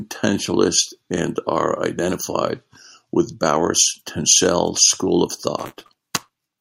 intentionalists and are identified with the Bowers-Tanselle school of thought.